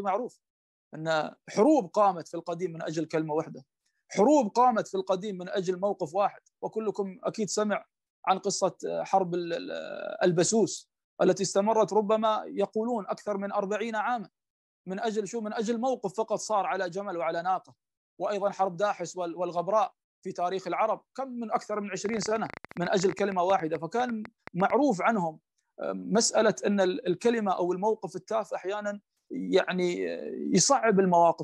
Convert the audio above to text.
معروف ان حروب قامت في القديم من اجل كلمه واحده حروب قامت في القديم من اجل موقف واحد وكلكم اكيد سمع عن قصه حرب البسوس التي استمرت ربما يقولون أكثر من أربعين عاما من أجل شو من أجل موقف فقط صار على جمل وعلى ناقة وأيضا حرب داحس والغبراء في تاريخ العرب كم من أكثر من عشرين سنة من أجل كلمة واحدة فكان معروف عنهم مسألة أن الكلمة أو الموقف التافه أحيانا يعني يصعب المواقف